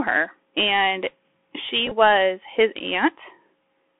her and she was his aunt.